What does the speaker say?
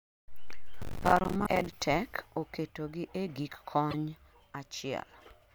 paro ed tech-oketo gi e gik kony achiel